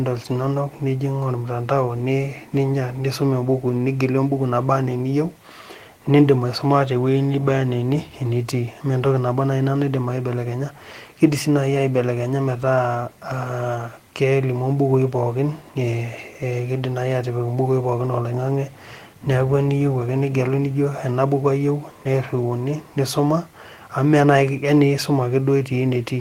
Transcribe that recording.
bundles inono nijing ormutandao nigelu embuku niyieu nindim aisum tewoi naba ana enitii neaku entoki nabo nai naidom aibelekenya keeidim atipik mbukui pooki oloingangi neaku indik atejo enabuku ayieu niriuni nisuma amu isum ake duo enetii